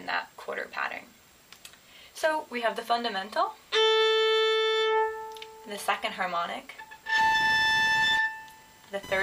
that quarter pattern. So we have the fundamental, the second harmonic, the third